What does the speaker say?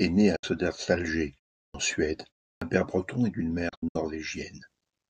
est né à Södertälje, en Suède, d’un père breton et d’une mère norvégienne.